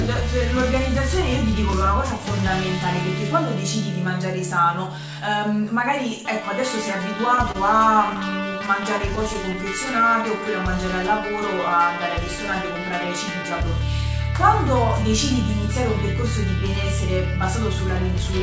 per l'organizzazione io ti dico che è una cosa fondamentale perché quando decidi di mangiare sano, ehm, magari ecco adesso sei abituato a mm, mangiare cose confezionate oppure a mangiare al lavoro, a andare al ristorante a comprare cibi già pronti. Quando decidi di iniziare un percorso di benessere basato sulla, sui,